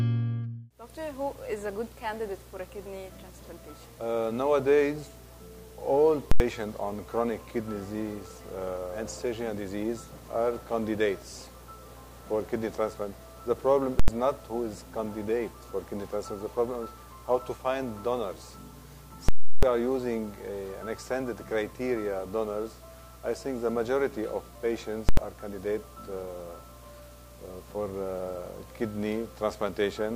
who is a good candidate for a kidney transplantation? Uh, nowadays, all patients on chronic kidney disease uh, end-stage renal disease are candidates for kidney transplant. The problem is not who is candidate for kidney transplant. The problem is how to find donors. we are using a, uh, an extended criteria donors, I think the majority of patients are candidate uh, uh for uh, kidney transplantation